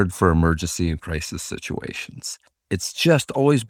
for emergency and crisis situations. It's just always